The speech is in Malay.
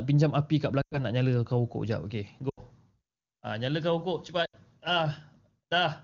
pinjam api kat belakang nak nyala kau ukur sekejap. Okay, go. Uh, nyala kau ukur cepat. Uh, dah.